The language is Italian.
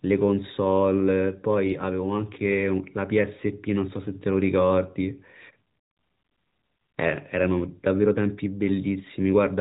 le console, poi avevo anche un- la PSP, non so se te lo ricordi. Eh, erano davvero tempi bellissimi. Guarda,